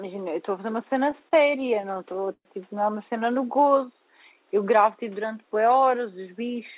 imagina, eu estou a fazer uma cena séria, não estou, tipo, não é uma cena no gozo. Eu gravo, tipo, durante bué horas os bichos